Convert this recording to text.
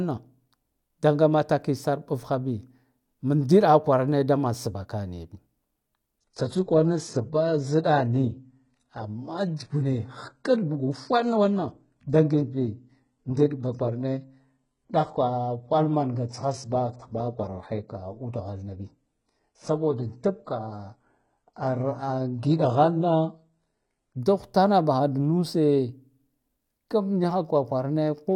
wanan daga mataki sar bf ha bi mat ndiɗa ha kwarana daman sbba ka niya bi tsatsud kwarane sbba zdda ni amma jugune hkarɗ da ufaɗ na wanan da gig bi ndid ba kwarar he ka uda har na bi suboda tab ka giɗa halna da hufana bahha da nuse kab niha kwarakwarane